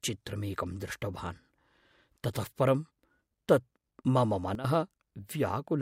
चलच्चित्रमेकं दृष्टवान्, ततः परं तत् मम मनः व्याकुलयति।